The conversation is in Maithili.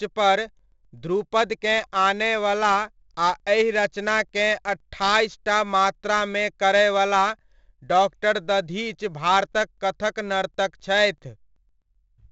मञ्चपर 'ध्रुपद'केँ आनयवला आ एहि रचनाकेँ अठाइसटा मात्रामे करयवला, डॉ. दधीच भारतक कथक नर्तक छथि।